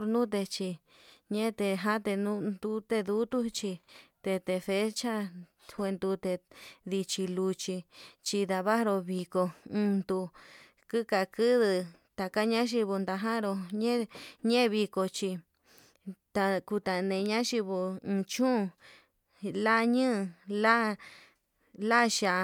ñute chí chete jante nuu dute tuchi dedefecha kuen dute dichi lucho chindavaru iko uun tuu kuka kunduu, takaña xhinguu takanro ñeñe viko chí ta takuteneña yinguo chún laña'a la xhia